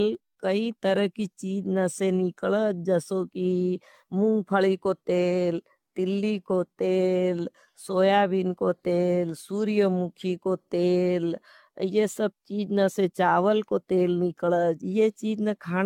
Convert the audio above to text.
कई तरह की चीज़ना से निकल जैसो की मूफ़ली को तेल। तिल्ली को तेल, सोयाबिन को तेल, सूर्यो मुखी को तेल, ये सब चीज़ना से चावल को तेल निकल, ये चीज़ना खाना